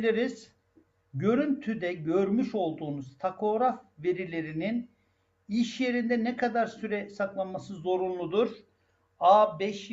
bakabiliriz. Görüntüde görmüş olduğunuz takograf verilerinin iş yerinde ne kadar süre saklanması zorunludur? A 5 yıl,